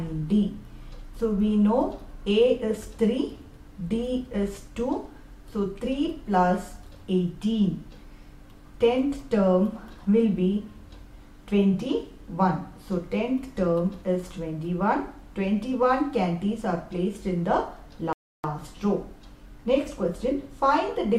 9D. So we know A is 3, D is 2. So 3 plus 18. 10th term will be 20 1. So 10th term is 21. 21 candies are placed in the last row. Next question. Find the